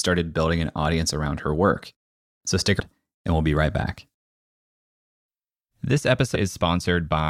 started building an audience around her work. So stick and we'll be right back. This episode is sponsored by